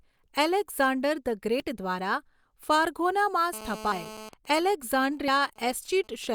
Alexander the Great દ્વારા ફારઘોનામાં સ્થપાયેલ એલેક્ઝાન્ડ્રિયા એસ્ચીટ